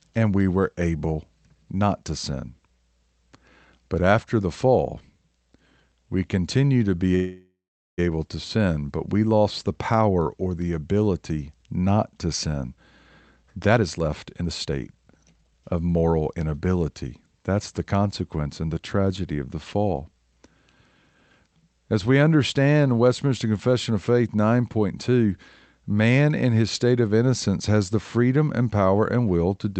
and we were able not to sin. But after the fall, we continue to be able to sin, but we lost the power or the ability not to sin. That is left in the state of moral inability. That's the consequence and the tragedy of the fall. As we understand Westminster Confession of Faith 9.2, man in his state of innocence has the freedom and power and will to